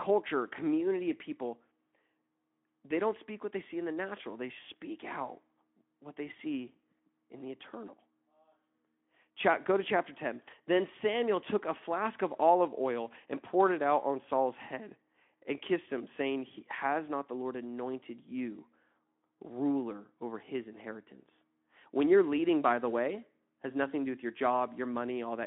culture, community of people, they don't speak what they see in the natural, they speak out what they see in the eternal. Cha- go to chapter 10. Then Samuel took a flask of olive oil and poured it out on Saul's head and kissed him, saying, he Has not the Lord anointed you ruler over his inheritance? When you're leading, by the way, has nothing to do with your job, your money, all